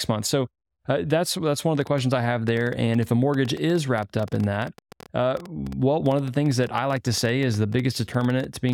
month. So uh, that's that's one of the questions I have there. And if a mortgage is wrapped up in that, uh, well, one of the things that I like to say is the biggest determinant to being